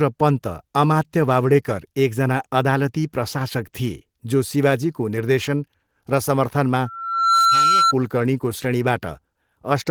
पन्त अमात्य बावडेकर एकजना अदालती प्रशासक थिए जो शिवाजीको निर्देशन र समर्थनमा स्थानीय कुलकर्णीको श्रेणीबाट